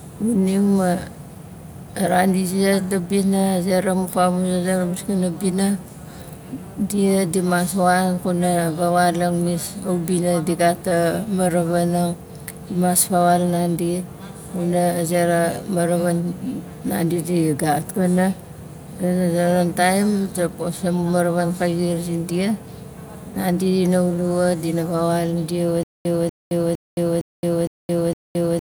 Nim arindi zit ra bina a zera vamuzing la maskana bina dia di mas wan kuna vawaulang nis a ubina di gat maravanang mas fawaal nandi kuna zera maravan nandi di gat pana a- a- a zonon taim tapos amu maravan kai zi zindia handi dina wule wat dina vawaul dia wana